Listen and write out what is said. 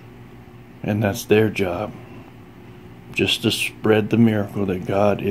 And that's their job. Just to spread the miracle that God is